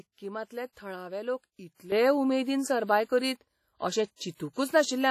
सिक्किमांतले थळावे लोक इतले उमेदीन सरबाय करीत अशें चिंतूंकुच नाशिल्लें